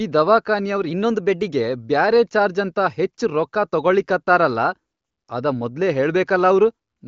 ದವಾಖಾನಿಯವ್ರ್ ಇನ್ನೊಂದ್ ಬೆಡ್ಡಿಗಿ ಬ್ಯಾರೆ ಚಾರ್ಜ್ ಅಂತ ಹೆಚ್ ರೊಕ್ಕಾ ತೊಗೊಳಿಕತ್ತಾರ ಅಲ್ಲಾ ಅದ ಮೊದ್ಲೇ ಹೇಳಬೇಕಲಾ ಅವ್ರ್,